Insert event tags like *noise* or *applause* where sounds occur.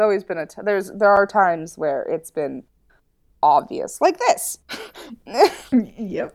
always been a t- there's there are times where it's been obvious like this *laughs* yep